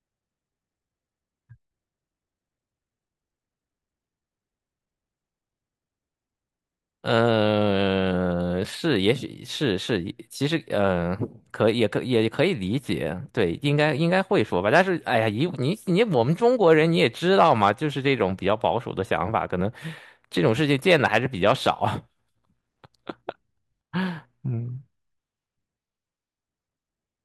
呃，是，也许是是，其实呃，可也可也可以理解，对，应该应该会说吧。但是，哎呀，以你你我们中国人你也知道嘛，就是这种比较保守的想法，可能这种事情见的还是比较少。嗯